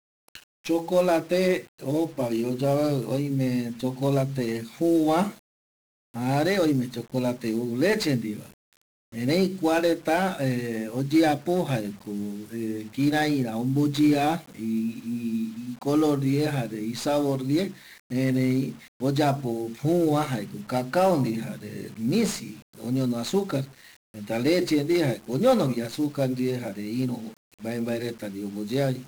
Chokolate opavim oyoavƚavi oimevi chokolate juuva jare oime chokolate ou leche ndieva erei kua reta oyeapo jaeko kiraira omboyea ikolor ndie jare isabor ndie erei oyapo juuva jaeko kakao ndie jare misi oñono azucar jare leche ndie oñonovi azucar ndie jare iru mbae mbae reta ndie omboyeavi